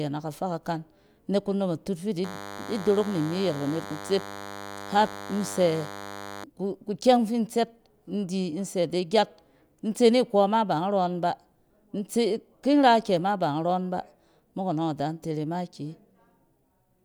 na kafa kakan nek kunom atut fi fi-dorok ni mi ayɛt banet kutset har in sɛ kukyɛng fi in tsɛt in di in sɛ de gyat in tse nikͻ ma ba nrͻn ba intse-kin ra kɛ ma ba nrͻn ba. Mok anͻng ada in tere makiyi